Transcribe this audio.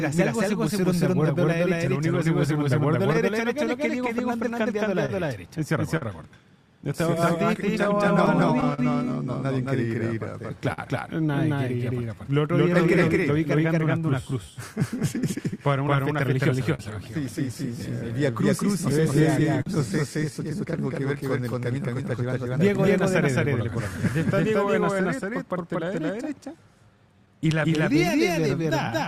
Mira, si algo se pusieron de acuerdo a la derecha, lo único que se pusieron de acuerdo a la derecha local es que Diego Fernández es candidato a la derecha, en Cierra Gorda. ¿Has escuchado a la no, UDI? No, no, nadie quiere ir aparte. Claro, nadie quiere ir aparte. El otro día lo vi, cargando una cruz. Para una fiesta religiosa, lógicamente. Sí, sí, sí. Eh, via Vía Crucis, no sé, si, no sé si eso tiene algo que ver con el camino al que está llevando. Hasta Diego este de Nazaret le colocan. está Diego de Nazaret por parte de la derecha. Y la pelea de verdad